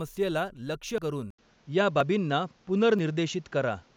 समस्येला लक्ष्य करून या बाबींना पुनर्निर्देशित करा.